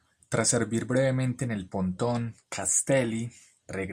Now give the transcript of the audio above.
Tras servir brevemente en el pontón "Castelli",